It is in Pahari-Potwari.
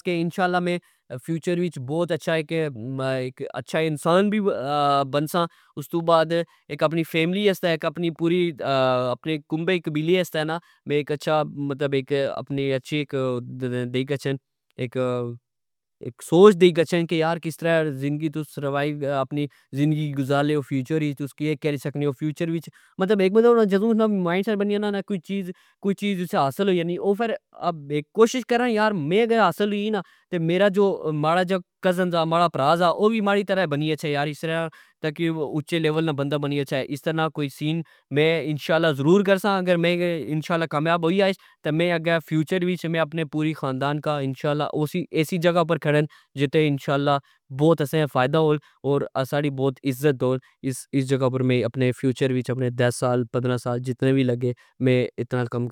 انشااللہ میں فیوچر وچ بوت اچھا اک انسان وی بنسا استو بعد اک اپنی فیملی واستہ اک اپنی پوری کمبے قبیلے آستے اک اچھا مطلب اپنی اچھی اک <>سوچ دئی گچھن کہ کس طرع ذندگی تس گزارنے او فیوچر اچ تس کہ کری سکنے او مطلب اک بندہ ہونا نا جدو اسنا مائنڈ سیٹ بنی جانا نا کوئی چیز اس حاصل ہوئی جانی او کوشش کرنا یار میں اگر حاصل ہوئی گی نا میرا جو ماڑا جا کزن سا پرا سا او وی ماڑی طرع بنی گچھے اسرہ تکگی اچے لیول نا بندا بنی گچھے اس طرا نا میں کوئی سین ضرور کرسا اگر پیں انشااللہ کامیاب ہوئی یاس تہ میں اگہ فیوچر اچ میں اپنے پورے خاندان کا ایسی جگہ اپر کھرن جتے انشااللہ بوت اسے فائدہ ہول تہ بوت ساڑی ٍت ہول اس جگہ اپر میں اپنے فیوچر وچ اپنے دس سال پندرہ سال جتنے وی لگے میں اتنا کم